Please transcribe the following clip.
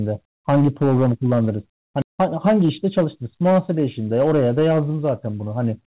Hangi programı kullandınız? Hani Ha- Hangi işte çalıştınız? Muhasebe işinde oraya da yazdım zaten bunu. Hani